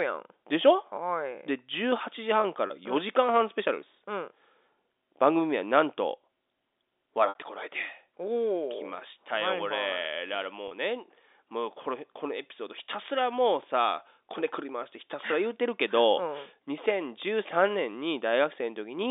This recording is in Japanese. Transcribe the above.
やんでしょはいで18時半から4時間半スペシャルです、うん、番組はなんと「笑てこらえて」来ましたよ、これ。だからもうね、もうこのこのエピソードひたすらもうさ、こねくり回してひたすら言うてるけど、うん、2013年に大学生の時に、